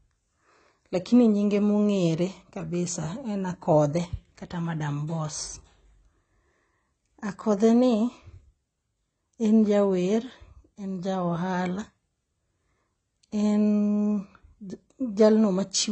Lakini nyinge mong'ere kabisa en Akothee kata Madam Boss. Akothee ni en jawer, en ja ohala, en jalno machiwore